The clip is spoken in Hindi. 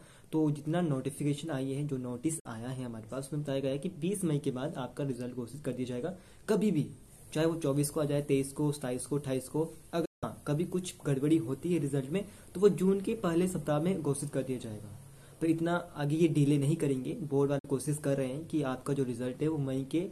तो जितना नोटिफिकेशन आई है जो नोटिस आया है हमारे पास उसमें बताया गया है कि बीस मई के बाद आपका रिजल्ट घोषित कर दिया जाएगा कभी भी चाहे वो चौबीस को आ जाए तेईस को सताईस को अट्ठाईस को अगर हाँ कभी कुछ गड़बड़ी होती है रिजल्ट में तो वो जून के पहले सप्ताह में घोषित कर दिया जाएगा तो इतना आगे ये डिले नहीं करेंगे बोर्ड वाले कोशिश कर रहे हैं कि आपका जो रिजल्ट है वो मई के